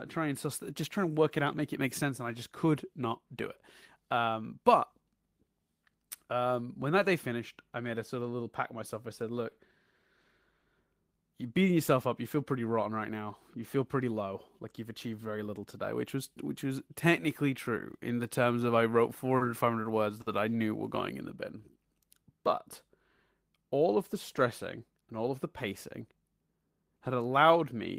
try and suss just try and work it out make it make sense and I just could not do it um, but um, when that day finished I made a sort of little pack myself I said look you're beating yourself up. You feel pretty rotten right now. You feel pretty low, like you've achieved very little today, which was which was technically true in the terms of I wrote 400 500 words that I knew were going in the bin. But all of the stressing and all of the pacing had allowed me